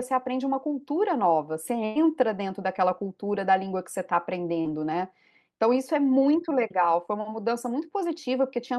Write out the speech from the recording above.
você aprende uma cultura nova, você entra dentro daquela cultura da língua que você está aprendendo, né? Então, isso é muito legal. Foi uma mudança muito positiva, porque tinha